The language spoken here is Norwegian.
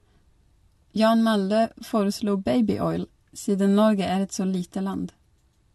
Jan Malde foreslo "Babyoil", siden Norge er et så lite land.